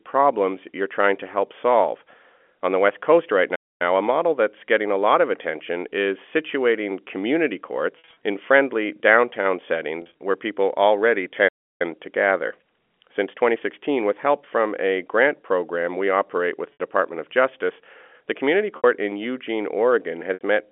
problems you're trying to help solve. On the West Coast right now, a model that's getting a lot of attention is situating community courts in friendly downtown settings where people already tend to gather. Since 2016, with help from a grant program we operate with the Department of Justice, the community court in Eugene, Oregon has met